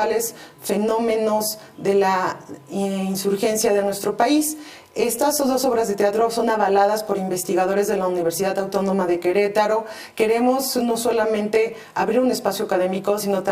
fenómenos de la eh, insurgencia de nuestro país. Estas dos obras de teatro son avaladas por investigadores de la Universidad Autónoma de Querétaro. Queremos no solamente abrir un espacio académico, sino